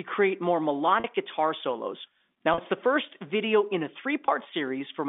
create more melodic guitar solos. Now it's the first video in a three-part series for